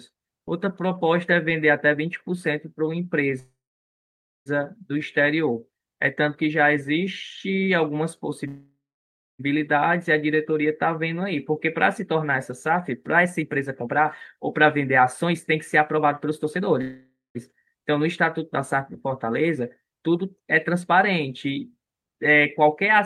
Outra proposta é vender até 20% para uma empresa do exterior. É tanto que já existe algumas possibilidades e a diretoria está vendo aí, porque para se tornar essa SAF, para essa empresa comprar ou para vender ações, tem que ser aprovado pelos torcedores. Então, no Estatuto da SAF de Fortaleza, tudo é transparente. É, qualquer